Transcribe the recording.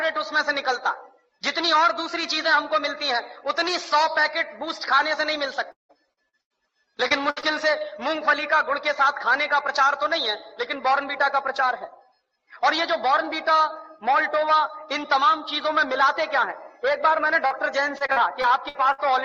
उसमें से निकलता है जितनी और दूसरी चीजें हमको मिलती हैं उतनी सौ पैकेट बूस्ट खाने से नहीं मिल सकती लेकिन मुश्किल से मूंगफली का गुड़ के साथ खाने का प्रचार तो नहीं है लेकिन बॉर्नबीटा का प्रचार है और ये जो बॉर्नबीटा मोल्टोवा इन तमाम चीजों में मिलाते क्या है एक बार मैंने डॉक्टर जैन से कहा कि आपके पास तो ऑल